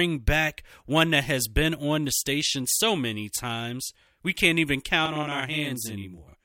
back one that has been on the station so many times, we can't even count on our hands anymore.